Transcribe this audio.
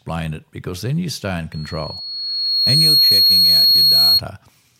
explain it, because then you stay in control and you're checking out your data.